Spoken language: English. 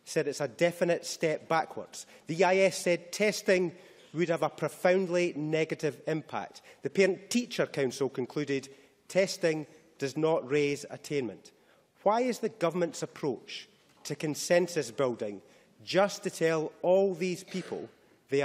said it's a definite step backwards. The EIS said testing would have a profoundly negative impact. The Parent-Teacher Council concluded testing does not raise attainment. Why is the government's approach to consensus building just to tell all these people they